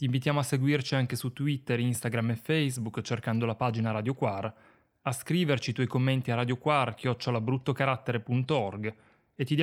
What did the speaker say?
Ti invitiamo a seguirci anche su Twitter, Instagram e Facebook cercando la pagina Radio Quar, a scriverci i tuoi commenti a radioquar.org e ti